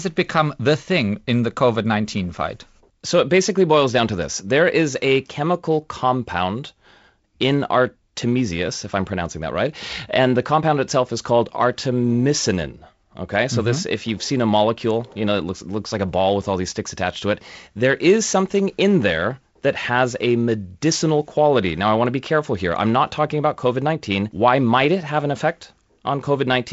it become the thing in the COVID nineteen fight? So it basically boils down to this: there is a chemical compound in art Artemisius, if I'm pronouncing that right. And the compound itself is called artemisinin. Okay, so mm-hmm. this, if you've seen a molecule, you know, it looks, it looks like a ball with all these sticks attached to it. There is something in there that has a medicinal quality. Now, I want to be careful here. I'm not talking about COVID 19. Why might it have an effect on COVID 19?